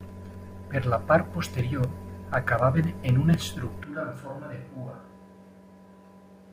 Per la part posterior acabaven en una estructura amb forma de pua.